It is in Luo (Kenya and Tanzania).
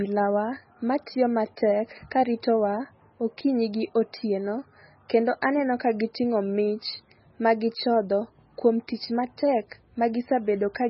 obilawa matiyo matek karitowa okinyi gi otieno kendo aneno ka giting'o mich magichodho kuom tich matek magisebedo ka